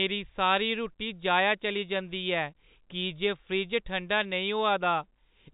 मेरी सारी रुट्टी जाया चली जंदी ऐ की जे फ्रिज ठंडा नेईं होआ दा,